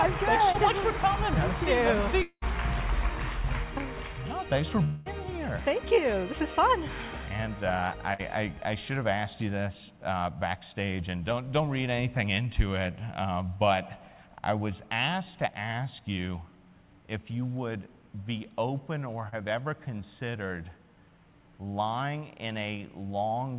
I'm good. Thanks so much for coming. Thank you. Have a seat. No, thanks for here. Thank you. This is fun. And uh, I, I, I, should have asked you this uh, backstage, and don't, don't read anything into it, uh, but I was asked to ask you if you would be open or have ever considered lying in a long